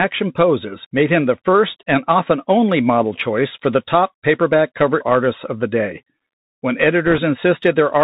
action poses made him the first and often only model choice for the top paperback cover artists of the day. When editors insisted their